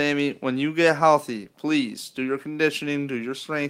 Sammy, when you get healthy, please do your conditioning, do your strength,